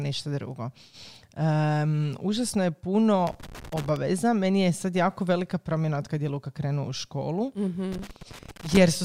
ništa drugo. užasno je puno obaveza. Meni je sad jako velika promjena od kad je Luka krenuo u školu. Mhm. Jer su